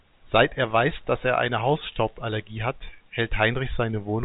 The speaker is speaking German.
Seit er weiß, dass er eine Hausstauballergie hat, hält Heinrich seine Wohnung